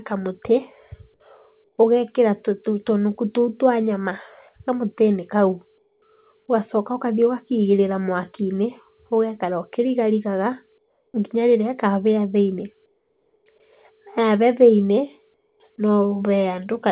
kamũtĩ ũgekĩra tũnuku tũu twa nyama kamũtĩ-inĩ kau, ũgacoka ũkathi ũkaigĩrĩra mwaki-inĩ, ũgekara ũkĩrigarigara nginya rĩrĩa ĩkahĩa thĩini,ĩ na yahĩa thĩiniĩ no ũhe andũ,